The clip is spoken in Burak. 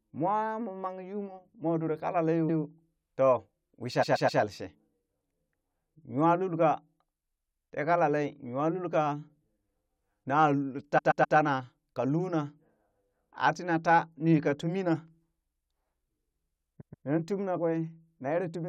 mwa mo mang uu mo, mwa ɗoe kalale yoo to wishal shee, nywalul ka tee kalalee nywalulka na tana ka luna aa tina taa ni yika tumina, nan tumna kwee na ere tumi